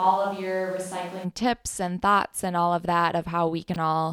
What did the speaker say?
all of your recycling tips and thoughts and all of that of how we can all